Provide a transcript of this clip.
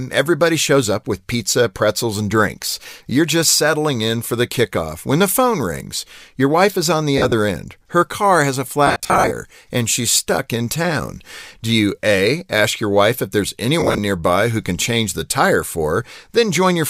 everybody shows up with pizza, pretzels, and drinks. You're just settling in for the kickoff when the phone rings. Your wife is on the other end. Her car has a flat tire and she's stuck in town. Do you A. Ask your wife if there's anyone nearby who can change the tire for her, then join your